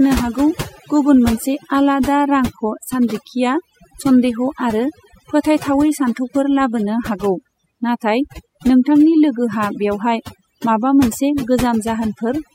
हागौ गुबुन मोनसे आलादा रांख' सानरिखिया सन्देह' आरो फोथाइथावै सानथौफोर लाबोनो हागौ, नाथाय नोंथांनि लोगोहा बेवहाय माबा मोनसे गाहाम जाहोनफोर